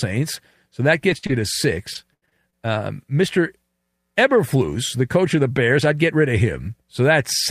Saints. So that gets you to six. Um, Mr. Eberflus, the coach of the Bears, I'd get rid of him. So that's